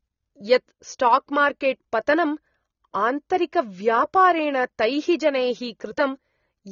यत् stock market पतनं आन्तरिकव्यापारेण तैः जनैः कृतं